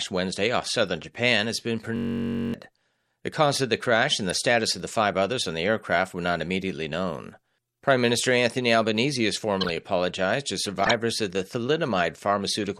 Wednesday off southern Japan has been pronounced dead. The cause of the crash and the status of the five others on the aircraft were not immediately known. Prime Minister Anthony Albanese has formally apologized to survivors of the thalidomide pharmaceutical